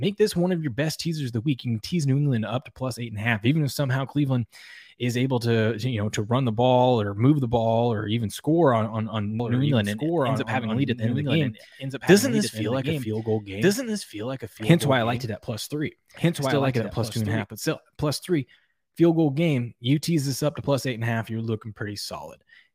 make this one of your best teasers of the week. You can tease New England up to plus eight and a half, even if somehow Cleveland is able to, you know, to run the ball or move the ball or even score on, on, on New England and ends up having lead at the end of the game. Doesn't this feel like a field goal game? Hence why I liked it at plus three. I still like it at plus two and a half, but still plus three field goal game. You tease this up to plus eight and a half. You're looking pretty solid.